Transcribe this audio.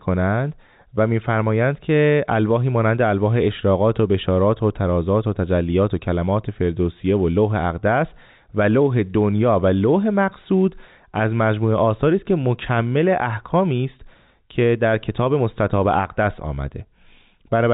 کنند و میفرمایند که الواحی مانند الواح اشراقات و بشارات و ترازات و تجلیات و کلمات فردوسیه و لوح اقدس و لوح دنیا و لوح مقصود از مجموعه آثاری است که مکمل احکامی است که در کتاب مستطاب اقدس آمده بنابراین